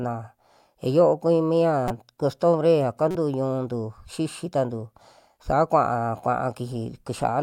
ya yo'o kuii mia kostumbre ya kantuu ñu'untu xixitantu sa kua kua kixi kixiana